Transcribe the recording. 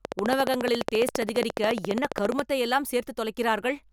உணவகங்களில் டேஸ்ட் அதிகரிக்க என்ன கருமத்தை எல்லாம் சேர்த்து தொலைக்கிறார்கள்.